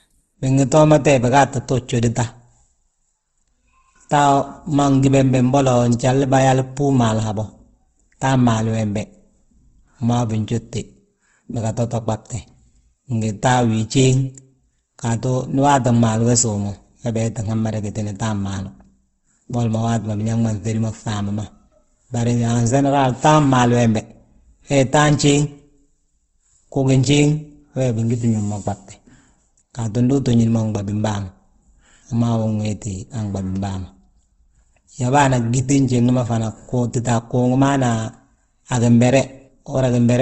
bingi too mo toye, biga ata to jódi ta, ta ma ngi bembe mbolo njali bayali bhúu maalu habo. Ta maalu wembe, wi maa binjódte biga to ɓab, ngi ta wii jéŋ. Gaatu ndi waatin gmaalu ge sów mo, we bee tin mada gitini tan maalu, boli mo waati ma biñaŋ ma nŧédi mo gfaambi ma. Bari anseneral, tan maalu wembe, he tan jéŋ, gugin jéŋ wee bingiti ñób mo ɓabte. Gaatu ndu uto ñín mo nɓabin bàa ma, wi maa wi unwéeti a nɓabim bàa ma, he baana gyíŧi njiŋne beg fana títa a gungu ma hana gimbere. Uhúri yaa gimberi